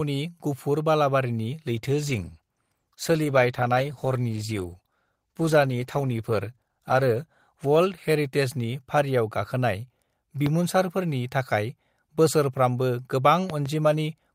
गावनि गुफुर बालाबारिनि लैथो जिं, सोलिबाय थानाय हरनि जिउ, पूजानि थावनिफोर आरो वर्ल्द हेरितेजनि फारियाव गाखोनाय बिमुनसारफोरनि थाखाय बोसोरफ्रामबो गोबां अनजिमानि